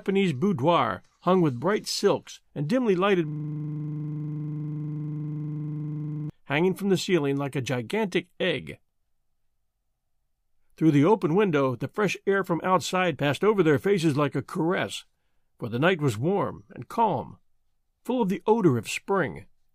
Japanese boudoir hung with bright silks and dimly lighted hanging from the ceiling like a gigantic egg. Through the open window, the fresh air from outside passed over their faces like a caress, for the night was warm and calm, full of the odor of spring.